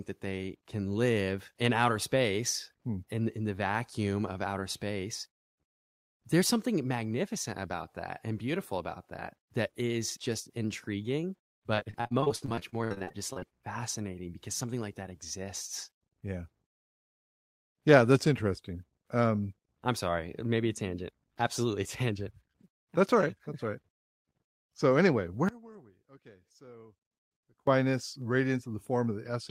that they can live in outer space, hmm. in, in the vacuum of outer space. There's something magnificent about that and beautiful about that that is just intriguing, but at most, much more than that, just like fascinating because something like that exists. Yeah. Yeah, that's interesting. Um, I'm sorry, maybe a tangent. Absolutely a tangent. That's all right. That's all right. So anyway, where were we? Okay, so Aquinas, radiance of the form of the essence.